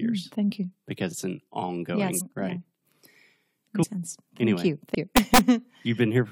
years. Mm, thank you. Because it's an ongoing yes, on, right? Yeah. Cool. Makes sense. Anyway. you. Thank you. You've been here for